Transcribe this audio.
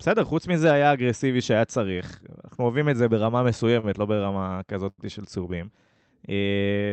בסדר, חוץ מזה היה אגרסיבי שהיה צריך. אנחנו אוהבים את זה ברמה מסוימת, לא ברמה כזאת של צהובים.